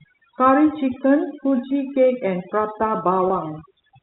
Curry Chicken Sugee Cake and Prata Bawang